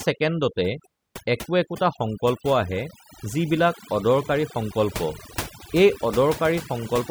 ছেকেণ্ডতে একো-একোটা সংকল্প আহে, যিবিলাক অদৰকাৰী সংকল্প, এই অদৰকাৰী সংকল্পবিলাক